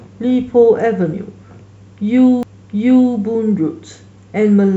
Li Po Avenue Ewe Boon Road and